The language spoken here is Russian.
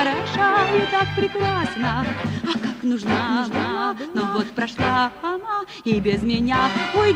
хороша и так прекрасна, а как нужна была, но вот прошла она, и без меня